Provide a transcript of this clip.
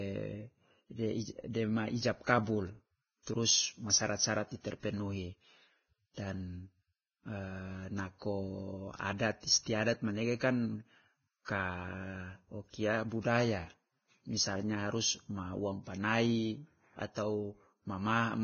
dema ijab kabul, trus ma sarat sarat terpenuhi, dan nako adat istiadat manege kan doka o kia budaya, misalnya harus ma uang panai, atau ma